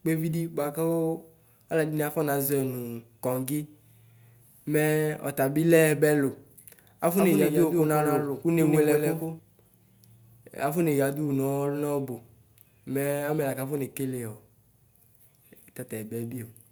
kpevidi buaku alɩɛdini afɔnazɔɛ nu kɔzi, mɛ ɔtabi lɛ ɛbɛlʋ afɔneyadu wu kunalu kunewele ɛku afɔneya duwu mu ɔluna ɔbu mɛ amɛla kafɔnekele tatɛbɛbio.